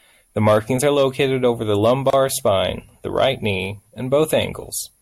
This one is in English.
The markings are located over the lumbar spine, the right knee, and both ankles.